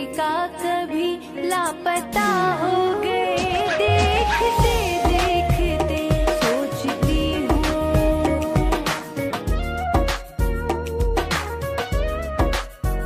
का कभी लापता हो गया